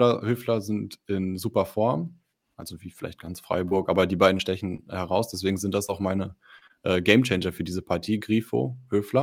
Höfler sind in super Form also wie vielleicht ganz Freiburg, aber die beiden stechen heraus. Deswegen sind das auch meine äh, Gamechanger für diese Partie. Grifo, Höfler